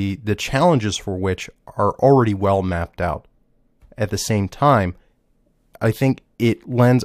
the challenges for which are already well mapped out. At the same time, I think it lends